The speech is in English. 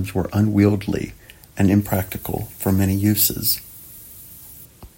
were unwieldily and impractical for many uses.